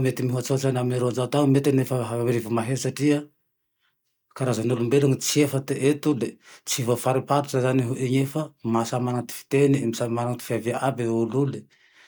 mihoatsohatsy roan-jato agne, mety nefa arivo mahere satria, karan'ny olombolone tsy efa ty eto le tsy voafariparitsy zane hoe ino fa ma-samy mana ty fiteniny noho samy mana fiaviay aby olo le